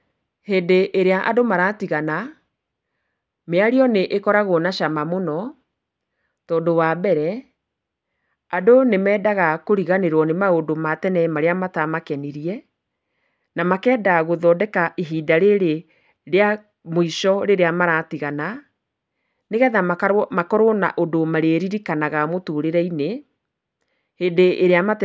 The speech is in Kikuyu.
Hĩndĩ ĩrĩa andũ maratigana mĩario nĩĩkoragwo na cama mũno, tondũ wa mbere andũ nĩmendaga kũriganĩrwo nĩ maũndũ ma tene marĩa matamakenirie, na makenda gũthondeka ihinda rĩrĩ rĩa mũico rĩrĩa maratigana. Nĩgetha makorwo na ũndũ marĩririkanaga mũtũrĩre-inĩ hĩndĩ ĩrĩa